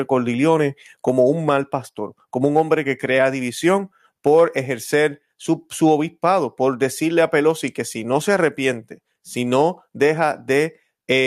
Cordilione como un mal pastor, como un hombre que crea división por ejercer su obispado, por decirle a Pelosi que si no se arrepiente, si no deja de eh,